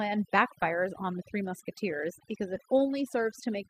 plan backfires on the Three Musketeers because it only serves to make